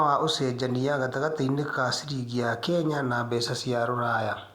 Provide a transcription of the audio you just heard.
wa ũcenjanĩa gatagatiinĩ ga ciringi ya Kenya na mbeca cia rũraya